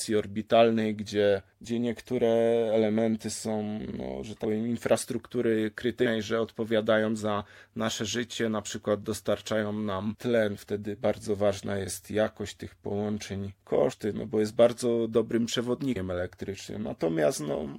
orbitalnej, gdzie, gdzie niektóre elementy są, no, że tak powiem, infrastruktury krytycznej, że odpowiadają za nasze życie, na przykład dostarczają nam tlen. Wtedy bardzo ważna jest jakość tych połączeń, koszty, no bo jest bardzo dobrym przewodnikiem elektrycznym. Natomiast, no,